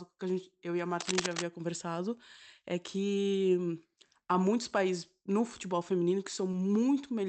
que a gente, eu e a Marta a gente já havia conversado, é que há muitos países no futebol feminino que são muito